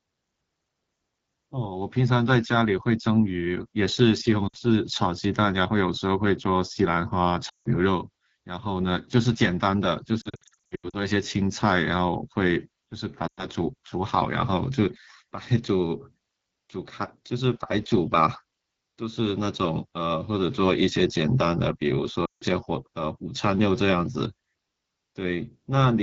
哦，我平常在家里会蒸鱼，也是西红柿炒鸡蛋，然后有时候会做西兰花炒牛肉，然后呢，就是简单的，就是比如说一些青菜，然后会就是把煮煮好，然后就白煮煮开，就是白煮吧，都是那种呃，或者做一些简单的，比如说些火呃午餐肉这样子。对，那你